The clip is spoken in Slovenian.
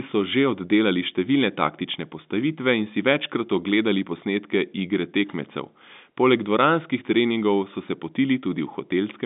so že oddelali številne taktične postavitve in si večkrat ogledali posnetke igre tekmecev, poleg dvoranskih treningov so se potili tudi v hotelskem